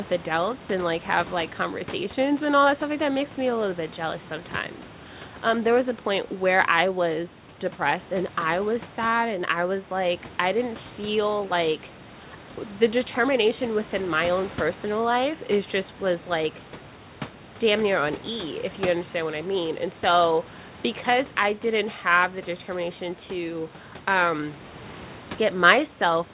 with adults and like have like conversations and all that stuff like that makes me a little bit jealous sometimes. Um, there was a point where I was depressed and I was sad and I was like, I didn't feel like the determination within my own personal life is just was like damn near on E, if you understand what I mean. And so, because I didn't have the determination to um, get myself